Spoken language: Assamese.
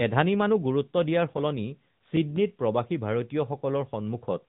এধানিমানো গুৰুত্ব দিয়াৰ সলনি চিডনীত প্ৰবাসী ভাৰতীয় সকলৰ সন্মুখত